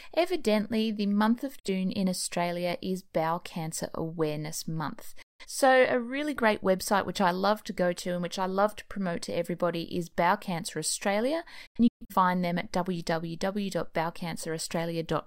Evidently, the month of June in Australia is Bowel Cancer Awareness Month. So, a really great website which I love to go to and which I love to promote to everybody is Bowel Cancer Australia, and you can find them at www.bowelcanceraustralia.org,